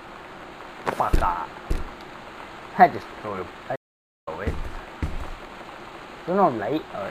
Fuck off. I just throw it. I throw it. Don't know light. Oh